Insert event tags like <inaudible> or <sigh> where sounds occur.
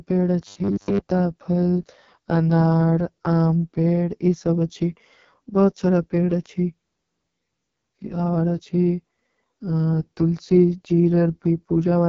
ପେଡ ଅଚ୍ଛୀ ସୀତା ଫୂଲ, ଅନାର, ଆମ, ପେଡ ଯହ ସବ ଅଚ୍ଛୀ ବହୁତ ଚାରା ପେଡ ଅଚ୍ଛୀ ଯହ ଆଵର ଅଚ୍ଛୀ <hesitation> ତୁଲସୀ, ଜୀର, ପୂଜା